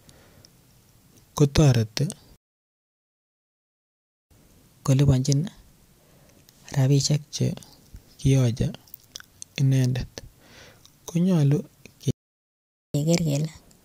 kotoreti kolibonjin rabishek chekiyoche inendet konyolu keker kele